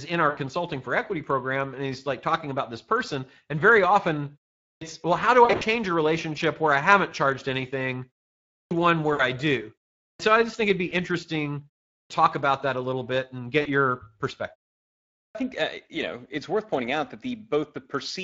in our consulting for equity program and he's like talking about this person and very often it's well how do i change a relationship where i haven't charged anything one where i do so i just think it'd be interesting talk about that a little bit and get your perspective think uh, you know it's worth pointing out that the both the perceived